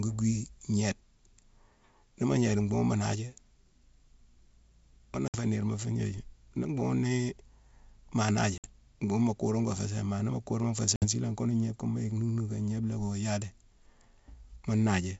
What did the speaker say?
gwii, gnééde. Ni mu gnééde, mbhuughune mu naajé. Ghuna nfé niirma fuu gnoju. Nii mbhunghune nii ma naajé, mbhuughune mu kurma ngo fé sééne. Ma ni mu kurma nfé sééne, silangh ghunu ngnéb kune mu yick ni nnhuuké, gnéb la ki oo yala, mu naajé.